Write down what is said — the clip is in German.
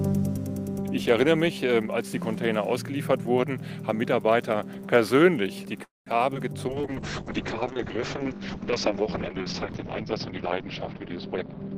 Ich erinnere mich, ähm, als die Container ausgeliefert wurden, haben Mitarbeiter persönlich die Kabel gezogen und die Kabel gegriffen und das am Wochenende. Das zeigt den Einsatz und die Leidenschaft für dieses Projekt.